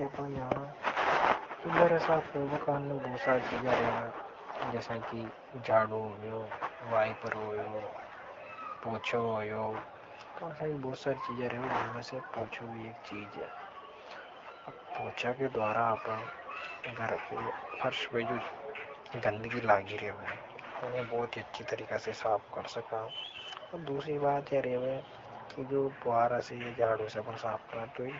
किअपन जाना वाइपर होयो यह पोछा असा की बहुत सारे चीजें जैसे पूछा भी एक चीज है। पोछा के द्वारा आप अने घर के फर्ष पर जो गंद की लागी रहे हैं वह बहुत अच्छी तरीका से साफ कर सका। अब दूसरी बात है रहे हुए कि जो ब्यावरा से यह झाड़ों से अपने साफ करना तो एक